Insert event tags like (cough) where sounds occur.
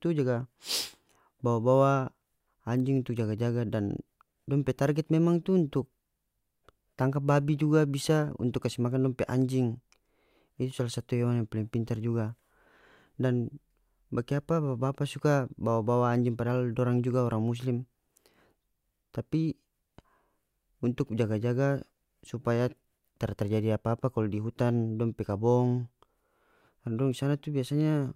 tu jaga (noise) bawa-bawa anjing untuk jaga-jaga dan dong pe target memang tu untuk tangka babi juga bisa untuk kas makan dong pe anjing itu salah satu hewan yang paling pintar juga dan bakiapa suka bawa-bawa anjing padahal dorang juga orang muslim tapi untuk jaga-jaga supaya tara terjadi apa-apa kalu di hutan dong pe kabong kan dong di sana itu biasanya.